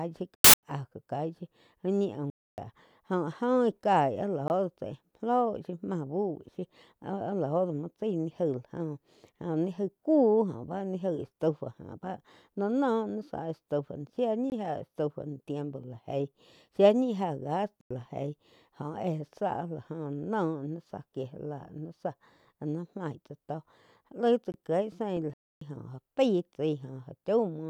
shíu cá ajo caíg shiu úh ñi aum cháh joh áh jo caí áh lo do chái ló shiu máh buh shiu áh loh do muo cháig ni jaí la jo óh ni jaig ku oh báh ni jaí estufa joh báh lá no ni záh estufa shía ñi jáh estufa tiempo la eig shía ñi jáh gas eig jóh éh záh áh la joh noh áh nai záh kie já la áh ni záh áh ni maig tsá tó laaig tsá kíeg zein jo paig tzaí jo chaum muo